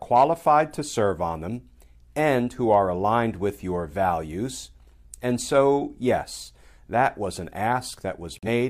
qualified to serve on them and who are aligned with your values. And so, yes, that was an ask that was made,